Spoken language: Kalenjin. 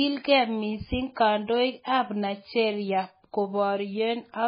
kokiilgei missing kandoik ab Nigeria koboryo